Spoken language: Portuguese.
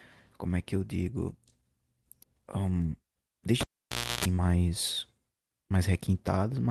como é que eu digo, ahn, desde mais mais requintados, mas